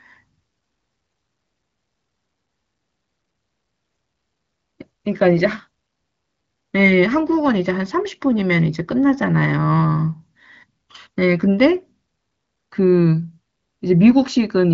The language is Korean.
그러니까 이제 하- 네, 한국은 이제 한 30분이면 이제 끝나잖아요. 네, 근데 그 이제 미국식은